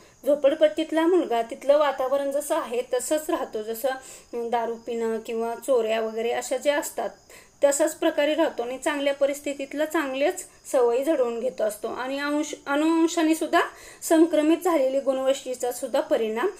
झोपडपट्टीतला मुलगा तिथलं वातावरण जसं आहे तसंच राहतो जसं दारू पिणं किंवा चोऱ्या वगैरे अशा ज्या असतात तशाच प्रकारे राहतो आणि चांगल्या परिस्थितीतलं चांगलेच सवयी जडवून घेत असतो आणि अंश अनुवंशाने सुद्धा संक्रमित झालेली गुणवष्टीचा सुद्धा परिणाम